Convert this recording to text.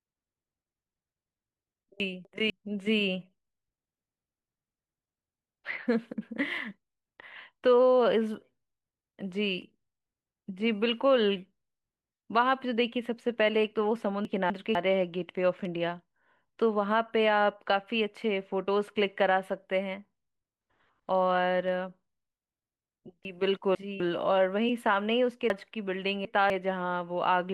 जी जी तो इस जी जी बिल्कुल वहां पे तो देखिए सबसे पहले एक तो वो समुद्र के किनारे है गेटवे ऑफ इंडिया तो वहां पे आप काफी अच्छे फोटोज क्लिक करा सकते हैं और जी बिल्कुल और वहीं सामने ही उसके ताज की बिल्डिंग है जहाँ वो आग